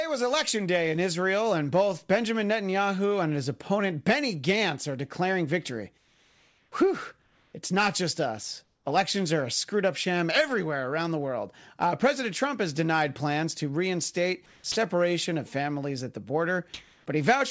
was election day in Israel, and both Benjamin Netanyahu and his opponent Benny Gantz are declaring victory. Whew, it's not just us. Elections are a screwed up sham everywhere around the world. Uh, President Trump has denied plans to reinstate separation of families at the border, but he vouched